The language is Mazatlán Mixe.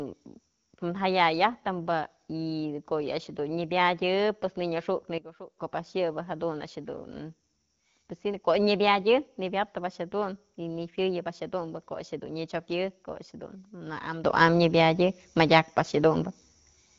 jaya'ay ajtëmbë y ko'o yë a'ax tun nyëbyadyë pues ninyëxukëp nëkoxukëp a'ax yëbë jadun a'ax jedun, pues si ko'o nyëbadyë nëbyatep a'ax jedun y nëjuëyëp a'ax jedunbë ko'o a'ax jedun nyësokyë ko'o a'ax jedun nëam tu'am nyëbadyë madyakpë a'ax jedumbë.